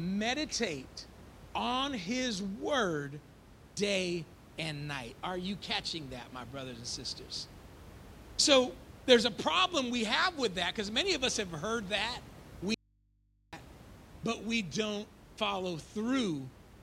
meditate on His Word day and night. Are you catching that, my brothers and sisters? So, there's a problem we have with that because many of us have heard that, we but we don't follow through